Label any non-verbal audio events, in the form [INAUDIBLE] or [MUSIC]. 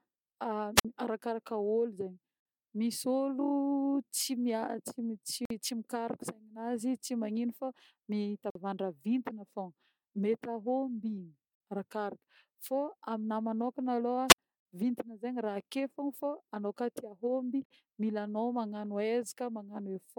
[HESITATION] arakaraka ôlo zegny. Misy ôlo tsy [HESITATION] tsy mikaroka segnananjy tsy magnino fô mitavandra vitagna fogna, mety ahômby igny arakaraka. Fô aminah manôkagna alôha vitagna zegny raha ake fogna fa anô koa te ahômby mila anô magnano ezaka, magnano